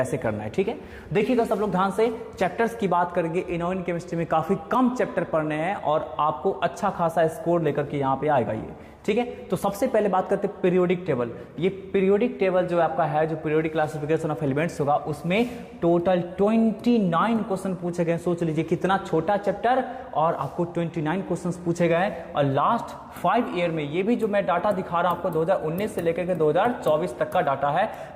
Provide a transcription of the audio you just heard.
कैसे करना है ठीक है देखिएगा सब लोग ध्यान से चैप्टर्स की बात करेंगे इनऑर्गेनिक केमिस्ट्री में काफ़ी कम चैप्टर पढ़ने हैं और आपको अच्छा खासा स्कोर लेकर के यहाँ पर आएगा ये ठीक है तो सबसे पहले बात करते हैं पीरियोडिक टेबल ये पीरियोडिक टेबल जो आपका है जो पीरियोडिक क्लासिफिकेशन ऑफ एलिमेंट्स होगा उसमें टोटल 29 क्वेश्चन पूछे गए सोच लीजिए कितना छोटा चैप्टर और आपको 29 क्वेश्चंस पूछे गए और लास्ट फाइव ईयर में ये भी जो मैं डाटा दिखा रहा हूँ आपको 2019 से लेकर के 2024 तक का डाटा है